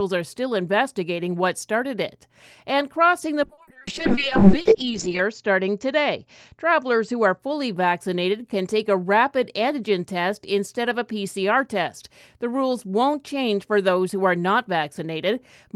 are still investigating what's started it. And crossing the border should be a bit easier starting today. Travelers who are fully vaccinated can take a rapid antigen test instead of a PCR test. The rules won't change for those who are not vaccinated.